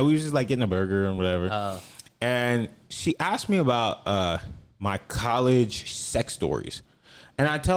We was just like getting a burger and whatever. Uh, and she asked me about uh, my college sex stories, and I told